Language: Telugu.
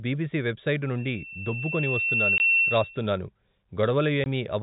బి.బి.సి వెబ్ సైటు నుండి దోబ్బుకొనివస్తున్నాను, రాస్తున్నాను, గొడవలు ఏమీ